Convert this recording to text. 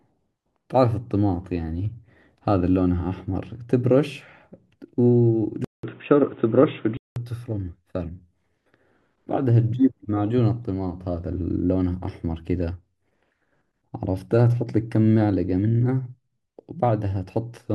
تعرف الطماط يعني هذا اللي لونها أحمر تبرش وجزء تبشر تبرش وجزء تفرمه ثلم بعدها تجيب معجون الطماط هذا اللي لونه أحمر كذا عرفته تحط لك كم معلقة منه وبعدها تحط